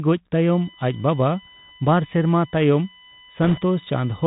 ᱜᱚᱡ ᱛᱟᱭᱚᱢ ᱟᱡ ᱵᱟᱵᱟ ᱵᱟᱨ ᱥᱮᱨᱢᱟ ᱛᱟᱭᱚᱢ ᱥᱚᱱᱛᱳᱥ ᱪᱟᱸᱫᱽᱦᱳᱠ